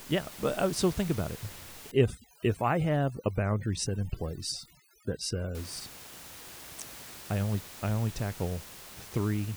yeah, but uh, so think about it if if I have a boundary set in place that says I only I only tackle three